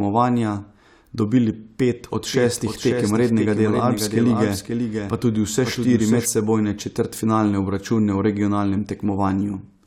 tekmovanja, dobili pet od šestih tekem rednega dela alpske lige, pa tudi vse štiri medsebojne četrtfinalne obračune v regionalnem tekmovanju.